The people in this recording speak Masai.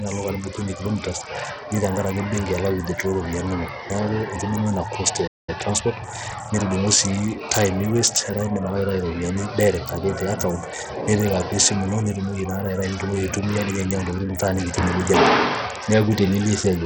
oltungani, nidumunye oltungani alo inkilomitani eji alo benki aitayu iropiyiani. neeku etudungo Ina cost e transport, nitudung'udung'o sii time ni waste, etaa idim ake aitau iropiyiani direct ,ake te account ,nipik ake esimu ino , nitumoki aitumia, neeku iteleliaa esiai